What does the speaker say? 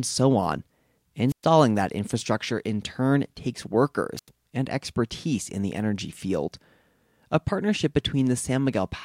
so on. Installing that infrastructure in turn takes workers and expertise in the energy field a partnership between the San Miguel